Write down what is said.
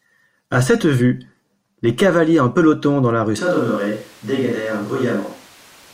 A cette vue, les cavaliers en peloton dans la rue Saint-Honoré dégainèrent bruyamment.